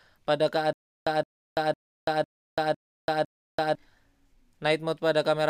Pada keadaan Night mode pada kamera